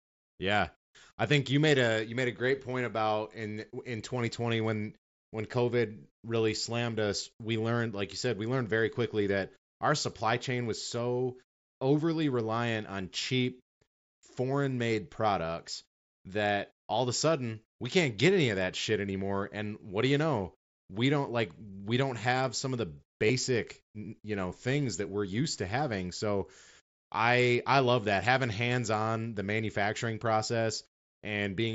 Yeah. I think you made a you made a great point about in in 2020 when when COVID really slammed us, we learned like you said, we learned very quickly that our supply chain was so overly reliant on cheap foreign made products that all of a sudden we can't get any of that shit anymore and what do you know? We don't like we don't have some of the basic you know things that we're used to having. So I I love that having hands on the manufacturing process and being